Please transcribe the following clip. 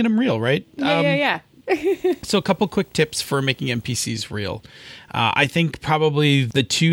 them real, right? Yeah. Um, yeah. Yeah. so a couple quick tips for making npcs real uh, i think probably the two